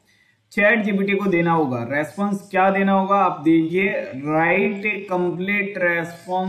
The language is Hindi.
चैट जीपीटी को देना होगा रेस्पॉन्स क्या देना होगा आप देखिए राइट ए कंप्लीट रेस्पॉन्सिव